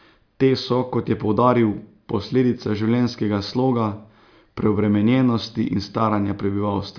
Te so, kot je poudaril, posledica življenjskega sloga, preobremenjenosti in staranja prebivalstva.